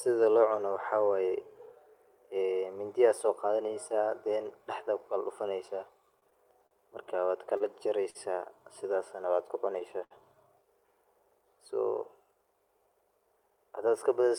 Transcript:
sida loo cuno waxaa waye ee mindi aa soo qadaneysa then dhaxdaa ku kala dhufaneysaa, marka waad kala jareysaa ,sidaas na waad ku cuneysaa.so hadaad iska badiso